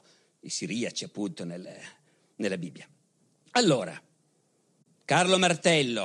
i siriaci, appunto, nelle, nella Bibbia. Allora, Carlo Martello,